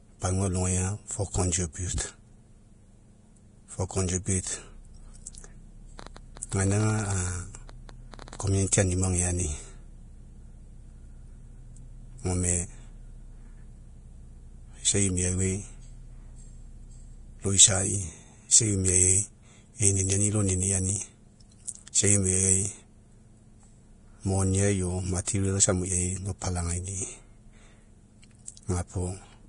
pagua alogai aga fo fo gaina ga, a animu ageani. Gome, isa ei miauai, loisai, isa ei miauai, ei niniani loniniani, isa ei miauai moniai, o amuiai lopalagaini'i. Gapuo.